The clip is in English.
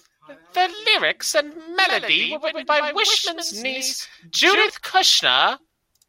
The lyrics and melody were written by Wishman's niece, Judith Kushner.